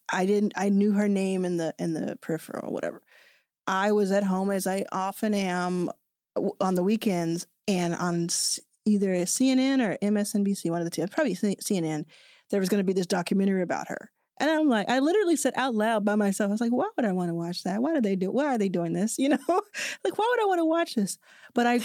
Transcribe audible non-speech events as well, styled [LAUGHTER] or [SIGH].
I didn't I knew her name in the in the peripheral or whatever. I was at home as I often am on the weekends and on either CNN or MSNBC, one of the two, probably CNN, there was going to be this documentary about her. And I'm like, I literally said out loud by myself, I was like, why would I want to watch that? Why do they do? Why are they doing this? [LAUGHS] You know, like why would I want to watch this? But I